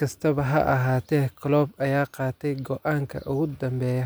kastaba ha ahaatee Klopp ayaa qaatay go'aanka ugu dambeeya.